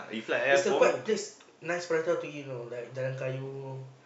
there's a quite place nice prata to eat you know like Jalan-Kayu